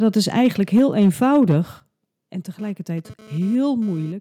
dat is eigenlijk heel eenvoudig en tegelijkertijd heel moeilijk.